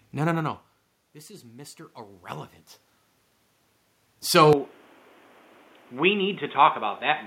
no, no, no, no. This is Mr. Irrelevant. So we need to talk about that